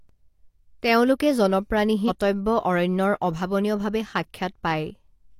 তেওঁলোকে জনপ্ৰাণীহীন অটব্য অৰণ্যৰ অভাৱনীয়ভাৱে সাক্ষাৎ পায়